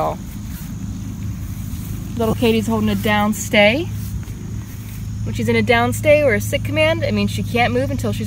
Little Cadie's holding a down stay. When she's in a down stay or a sit command, it means she can't move until she's